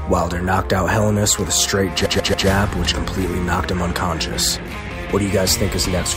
Wilder knocked out Helenius with a straight jab, which completely knocked him unconscious. What do you guys think is next